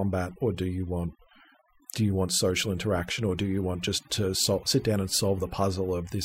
combat or do you want do you want social interaction or do you want just to sol- sit down and solve the puzzle of this